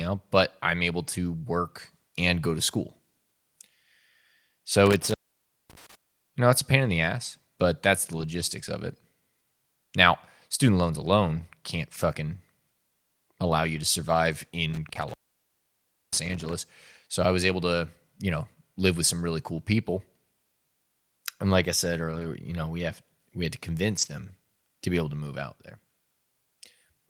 now, but I'm able to work and go to school. So you know, it's a pain in the ass, but that's the logistics of it. Now, student loans alone can't fucking allow you to survive in So I was able to, you know, live with some really cool people. And like I said earlier, you know, we have we had to convince them to be able to move out there.